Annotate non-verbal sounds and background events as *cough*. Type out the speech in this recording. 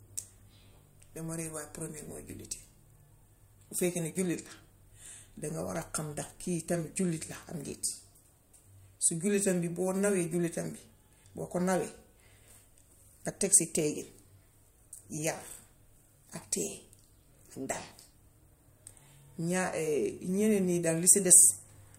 Dema réer waaye première mooy jullite. Bu fekkee ni jullit la, danga war a xa ndax kii tam jullit la am ndéet. Su jullitam bi, boo nawee jullitam bi, boo ko nawee, nga teg si teegin, yar ak teey ak dal, ñaar *hesitation* yeneen yi daal lu si des